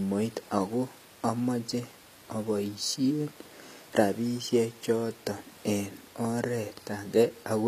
simoit ak ko omoche oboishen rabishe choton en oreet akee akoi